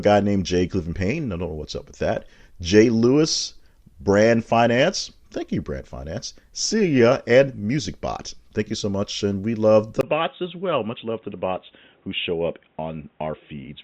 guy named Jay Clifton Payne. I don't know what's up with that. Jay Lewis, Brand Finance. Thank you, Brand Finance. Celia and MusicBot. Thank you so much. And we love the bots as well. Much love to the bots who show up on our feeds